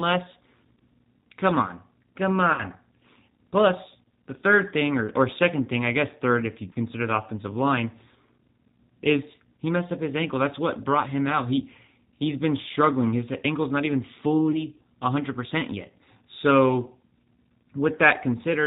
less. Come on. Come on. Plus, the third thing, or, or second thing, I guess third if you consider the offensive line, is he messed up his ankle. That's what brought him out. He he's been struggling. His ankle's not even fully 100% yet. So with that considered,